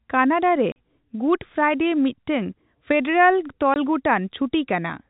ᱠᱟᱱᱟᱰᱟᱨᱮ, Good Friday ᱢᱤᱫᱴᱟᱝ federal ᱛᱚᱞᱜᱩᱴᱟᱱ ᱪᱷᱩᱴᱤ ᱠᱟᱱᱟ ᱾